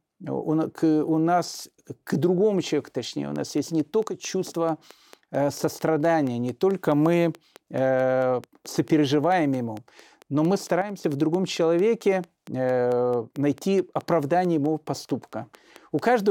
у, у нас к другому человеку, точнее, у нас есть не только чувство э, сострадания, не только мы э, сопереживаем ему, но мы стараемся в другом человеке э, найти оправдание его поступка. У каждого